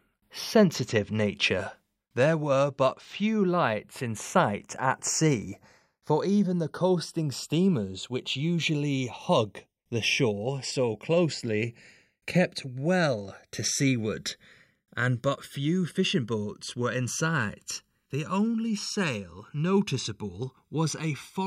sensitive nature. There were but few lights in sight at sea, for even the coasting steamers, which usually hug the shore so closely, kept well to seaward, and but few fishing boats were in sight. The only sail noticeable was a foreign